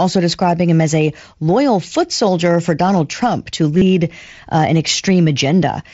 also describing him as a loyal foot soldier for Donald Trump to lead uh, an extreme agenda,